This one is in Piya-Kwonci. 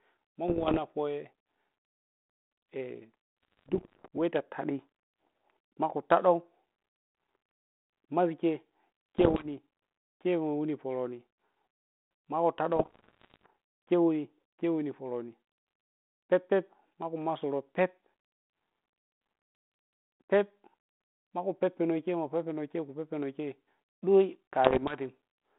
maku wanna foye, dure we ta tadani maku tadau mazhi chei chei wuni che wewuni poroni, maku tadau chewuni, chewuni poroni pep-pep, maku massuri oni pep maku peppi-no chei, ku peppinochei doi kari mazhim